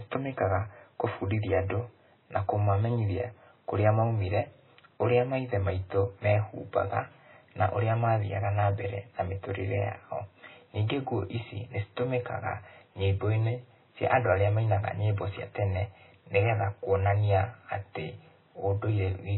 nĩcitũmĩkaga, kũbundithia andũ na kũmamenyithia kũrĩa maumire, ũrĩa maithe maitũ, mehumabaga, na ũrĩa mathiaga nambere na mĩtũrĩre yao. Ningĩ nguo ici nĩcitũmĩkaga, nyĩmbo-inĩ cia andũ arĩa mainaga nyĩmbo cia tene, nĩgetha kuonania atĩ ũndũire